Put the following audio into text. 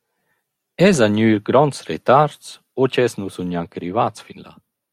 Els han gnü gronds retards o ch’els nu sun gnanca rivats fin là.